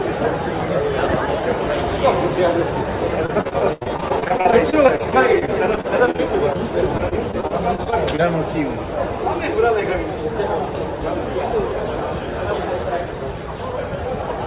チーム。